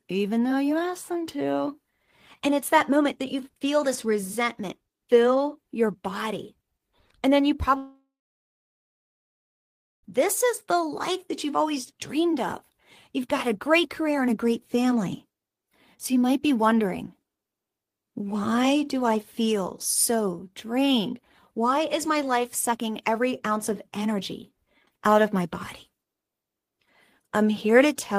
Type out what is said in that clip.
even though you asked them to and it's that moment that you feel this resentment fill your body and then you probably this is the life that you've always dreamed of you've got a great career and a great family so you might be wondering why do I feel so drained? Why is my life sucking every ounce of energy out of my body? I'm here to tell